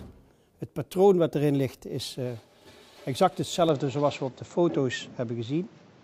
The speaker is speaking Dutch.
Het patroon wat erin ligt is eh, exact hetzelfde zoals we op de foto's hebben gezien.